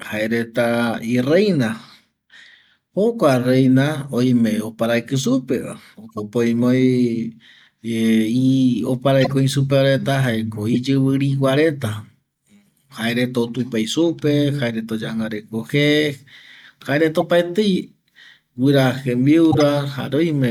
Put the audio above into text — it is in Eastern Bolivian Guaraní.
jaereta ireina, jokua reina oime oparaiki supeva, jokope oime oi eh ioparaiki oi supeva jaeko iyivi rigua reta, jaereta otupei supe jaereta oyangareko je, jaereta opaetei guira jembiura jare oimevi